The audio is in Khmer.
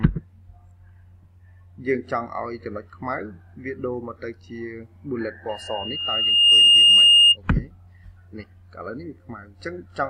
យើងចង់ឲ្យចំណុចខ្មៅវាដូរមកទៅជា bullet ពណ៌សនេះតើយើងធ្វើវាមិនអូខេនេះឥឡូវនេះវាខ្មៅអញ្ចឹងចង់